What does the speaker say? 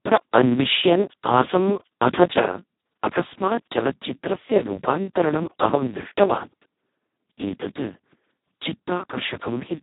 अन्विष्यन् आसम् अथ च अकस्मात् चलच्चित्रस्य रूपान्तरण्म् अहं दृष्टवान्। एतत् चित्ताकर्षकं हि